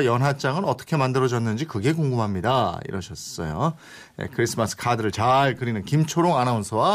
연하장은 어떻게 만들어졌는지 그게 궁금합니다. 이러셨어요. 네, 크리스마스 카드를 잘 그리는 김초롱 아나운서와